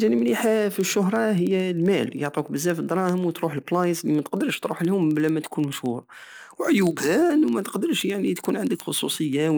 الي مليحة في الشهرة هي المال يعطوك بزاف الدراهم وتروح لبلايص متقدرش تروحلهم بلا ماتكون مشهور وعيوبها انو متقدرش تكون عندك خصوصية وين